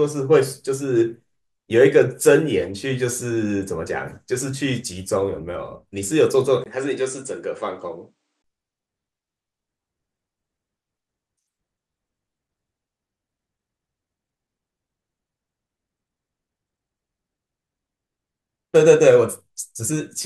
坐是会就是有一个真言去，就是怎么讲，就是去集中，有没有？你是有做做，还是你就是整个放空？对对对，我只是其